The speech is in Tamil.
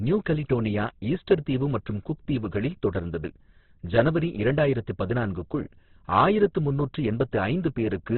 நியூ கலிடோனியா, ஈஸ்டர் தீவு மற்றும் குக் தீவுகளில் தொடர்ந்தது. ஜனவரி இரண்டாயிரத்து பதினான்க் குள் ஆயிரத்து முந்நூற்று எண்பத்தி ஐந்து பேருக்கு